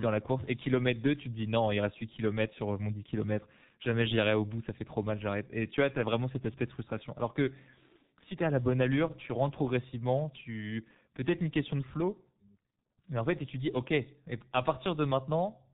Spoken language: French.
dans la course. Et kilomètre 2, tu te dis non, il reste 8 km sur mon 10 km, jamais j'irai au bout, ça fait trop mal, j'arrête. Et tu vois, tu as vraiment cet aspect de frustration. Alors que si tu es à la bonne allure, tu rentres progressivement, tu peut-être une question de flow, mais en fait, et tu dis ok, et à partir de maintenant,